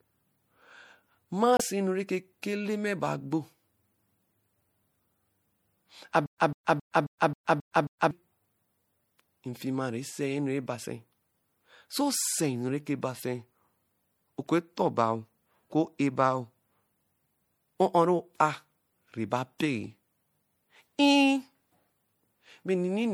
Mmasi enu neke oku Eleme nagbo:abe nfema-a bɛ ese-e enu rẹ basɛ. Sɔ ɔse-e enu rɛ kɛ basɛ, oku ɔtor baa, oku o-e baa, o-o rɔ a rɛba pẹ-ɛ. Err, mi ninini